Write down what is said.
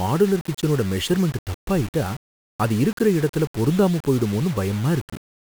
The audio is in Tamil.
மாடுலர் கிச்சனோட மெஷர்மென்ட் தப்பாயிட்டா அது இருக்கற இடத்துல பொருந்தாம போயிடுமோனு பயமா இருக்கு.